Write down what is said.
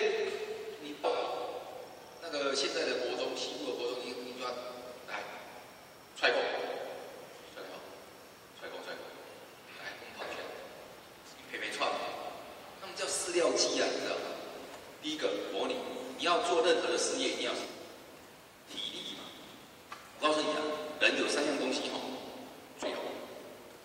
你那个现在的国中、西部的国中、你就要来踹工，踹有？踹工踹我们跑圈，一陪排串，他们叫饲料鸡啊，你知道吗？第一个模拟，你要做任何的实验，定要是什体力嘛。我告诉你啊，人有三样东西吼。了